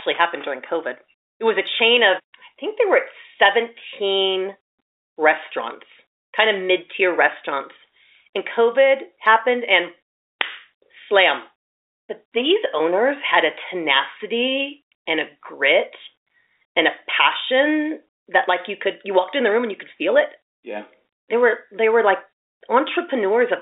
happened during COVID. It was a chain of, I think they were at 17 restaurants, kind of mid tier restaurants and COVID happened and slam. But these owners had a tenacity and a grit and a passion that like you could you walked in the room and you could feel it. Yeah. They were they were like entrepreneurs of